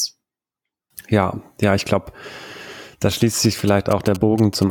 Ja, ja, ich glaube, da schließt sich vielleicht auch der Bogen zum